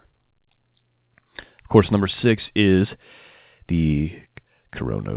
course number six is the